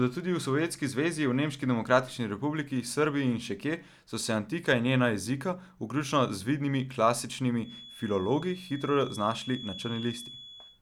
tudi v Sovjetski zvezi, v Nemški demokratični republiki, Srbiji in še kje so se antika in njena jezika, vključno z vidnimi klasičnimi filologi, hitro znašli na črni listi.